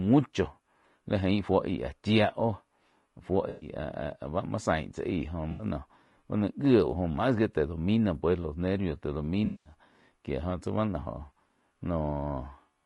mucho li jain fuó aí áh chía óh fúo ái áh-áh báh muo zain tsá áih joh buono-buono jieu jo mas jo te domina pues los nervios te domina kíe bá noh